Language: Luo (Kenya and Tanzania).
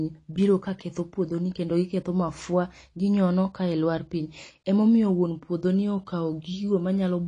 biro ka ketho puodho ni kendo giketho mafua ginyono kae lwar piny. Ema omiyo wuon puodho ni okaw gigo manyalo